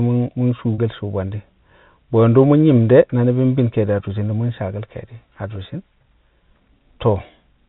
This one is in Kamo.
mṵ nshuukel su̱u̱ bwe̱ndi̱, bwe̱ndṵ mṵ nyi̱m de̱ na ni̱bi̱ mbin ke̱e̱di̱ adurshin mṵ nsaake̱l ke̱e̱di̱ adurshin. To̱,